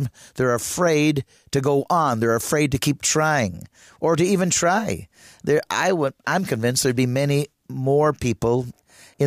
they're afraid to go on. They're afraid to keep trying or to even try. There, I would, I'm convinced there'd be many more people